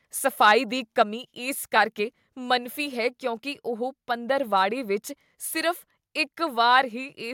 ਸਫ਼ਾਈ ਦੀ ਕਮੀ ਇਸ ਕਰਕੇ ਮਨਫ਼ੀ ਹੈ ਕਿਉਂਕਿ ਉਹ ਪੰਦਰਵਾੜੇ ਵਿੱਚ ਸਿਰਫ਼ ਇੱਕ ਵਾਰ ਹੀ